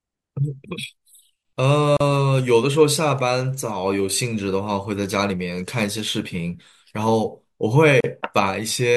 呃，有的时候下班早有兴致的话，会在家里面看一些视频，然后我会把一些